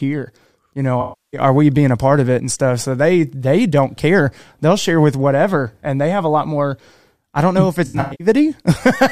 here. You know, are we being a part of it and stuff? So they they don't care. They'll share with whatever, and they have a lot more. I don't know if it's naivety,